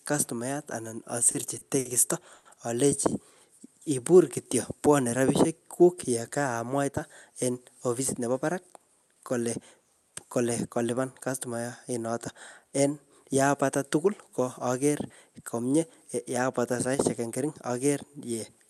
kastomaiyat anan asirchi tegisto aleji ibur kityo, bwane rabsiisek yekamwaita en ofisit nebo barak kole-kole kolipan kastomaiyat notok. En yapata tugul, ko aker komyee yepata saishek eng kering aker ye